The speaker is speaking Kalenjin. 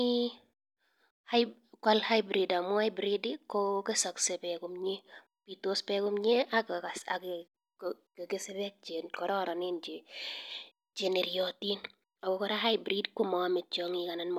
kwal hybrid amun hybrid kokesakse bek komnye itos bek komnye ak kekese bek che kararanen cheneriotin ako kora [cs hybrid komaame tionyik anan